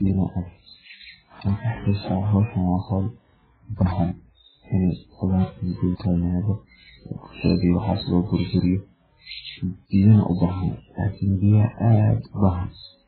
firiyo adag, waxana kahasusta hwoshan waa howl adag oo biyana u bahan oo howshan